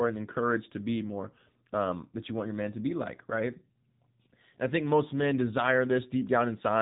and encourage to be more um, that you want your man to be like, right? And I think most men desire this deep down inside,